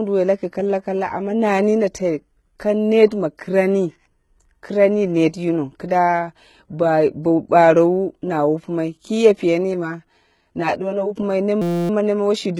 wonduwoi laki kalla kalla, amma nani na tai kangnet ma kiranni, kiranni net yino kida bou barowu na wupima. Ki yapiyen ma na duwono wupimai nemma nemma woshi